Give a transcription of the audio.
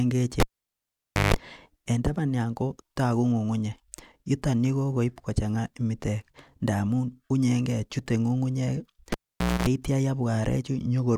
tokomengechen En taban yon kotoku ngungunyek yuton yekokoib kochanga imitek ndamun wunyengee chute ngungunyek siyaitya yekobwa arechuu